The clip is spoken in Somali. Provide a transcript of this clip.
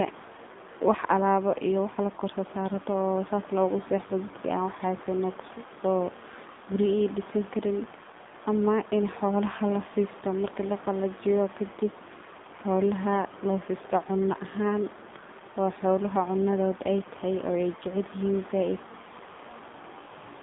wax alawa iyo wax lakorsarto oo saas logasexdo daaki an waxsanin oo guriya ay disaan karin ama in xoolaha laasisto marka lagalajiyo kadib xoolaha loo sisto cunahan oo xoolaha cunadhood ay tahay oo ay jecelihin zaid.